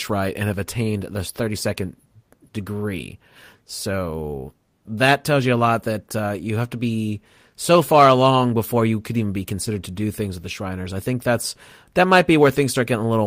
Rite and have attained the 32nd degree. So that tells you a lot that uh, you have to be so far along before you could even be considered to do things with the Shriners. I think that's that might be where things start getting a little